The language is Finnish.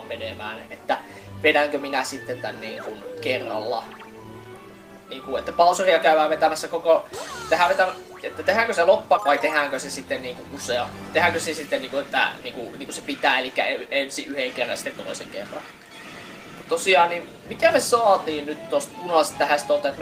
menemään, että vedänkö minä sitten tän niin kuin kerralla. Niin kuin, että Bowseria käydään vetämässä koko... Tehdään vetä, että tehdäänkö se loppari vai tehdäänkö se sitten niinku usea? Tehdäänkö se sitten niinku, että, niinku, niinku se pitää, eli ensin yhden kerran, sitten toisen kerran tosiaan, niin mikä me saatiin nyt tuosta punaisesta tähästä että